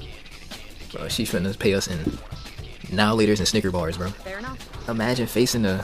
Bro, she finna pay us in now laters and Snicker bars, bro. Fair enough. Imagine facing the